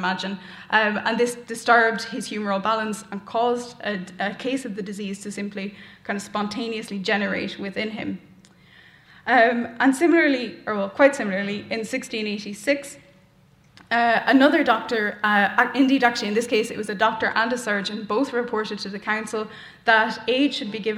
imagine. Um, and this disturbed his humoral balance and caused a, a, case of the disease to simply kind of spontaneously generate within him. Um, and similarly, or well, quite similarly, in 1686, uh, another doctor, uh, indeed, actually, in this case, it was a doctor and a surgeon, both reported to the council that aid should be